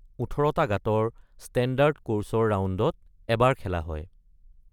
১৮টা গাঁতৰ ষ্টেণ্ডাৰ্ড কোৰ্ছৰ ৰাউণ্ডত এবাৰ খেলা হয়।